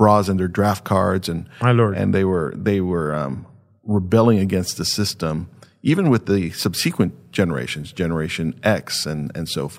bras and their draft cards, and my lord, and they were they were um, rebelling against the system, even with the subsequent generations, Generation X and, and so